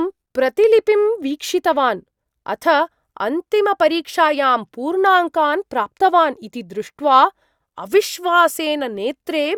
प्रतिलिपिं वीक्षितवान्, अथ अन्तिमपरीक्षायां पूर्णाङ्कान् प्राप्तवान् इति दृष्ट्वा अविश्वासेन नेत्रे